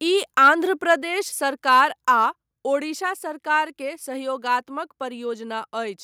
ई आन्ध्र प्रदेश सरकार आ ओडिशा सरकार के सहयोगात्मक परियोजना अछि।